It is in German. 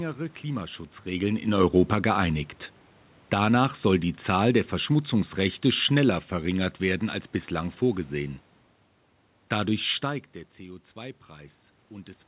Klimaschutzregeln in Europa geeinigt. Danach soll die Zahl der Verschmutzungsrechte schneller verringert werden als bislang vorgesehen. Dadurch steigt der CO2-Preis und es